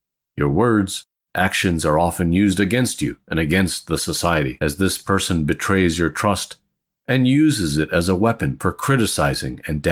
Your words, actions are often used against you and against the society as this person betrays your trust and uses it as a weapon for criticizing and